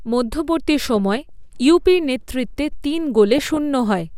মধ্যবর্তী সময়ে, ইউপির নেতৃত্বে তিন গোলে শূন্য হয়।